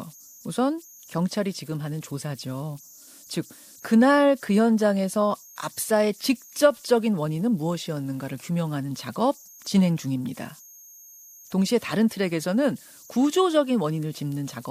우선 경찰이 지금 하는 조사죠. 즉, 그날 그 현장에서 압사의 직접적인 원인은 무엇이었는가를 규명하는 작업 진행 중입니다. 동시에 다른 트랙에서는 구조적인 원인을 짚는